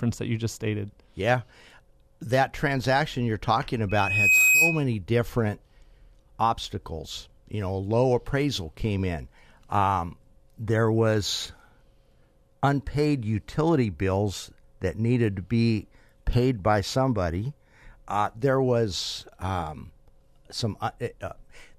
that you just stated yeah that transaction you're talking about had so many different obstacles. You know, a low appraisal came in. Um, there was unpaid utility bills that needed to be paid by somebody. Uh, there was um, some. Uh, uh, uh